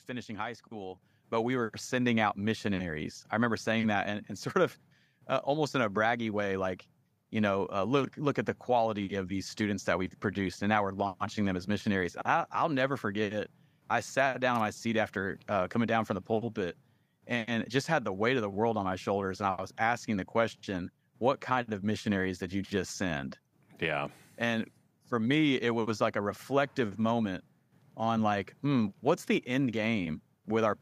finishing high school but we were sending out missionaries i remember saying that and, and sort of uh, almost in a braggy way like you know uh, look look at the quality of these students that we've produced and now we're launching them as missionaries I, will never forget it i sat down on my seat after uh, coming down from the pulpit and just had the weight of the world on my shoulders. And I was asking the question, what kind of missionaries did you just send? Yeah. And for me, it was like a reflective moment on like, hmm, what's the end game with our